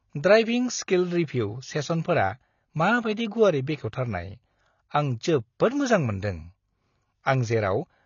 driving skill review सेसनफोरा मा बायदि गुवारै बेखेवथारनाय, आं जोबोद मोजां मोनदों; आं जेराव